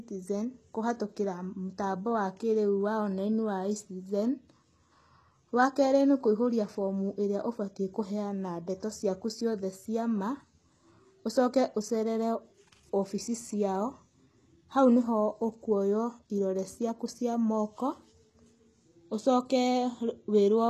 E-Citizen kũhatũkĩra mũtambo wa kĩrĩu wa online wa E-Citizen wakerĩ nĩ kũihũria bomu ĩrĩa ũbatie kũheyana ndeto ciaku ciothe cia maa, ũcoke ũcerere wobici ciao hau nĩho ũkuoywo irore ciaku cia moko, ũcoke wĩrwo